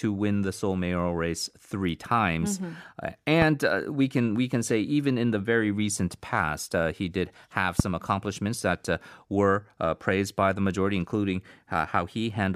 to win the Seoul mayoral race three times. Mm-hmm. Uh, and uh, we can we can say even in the very recent past, uh, he did have some accomplishments that were praised by the majority, including how he handled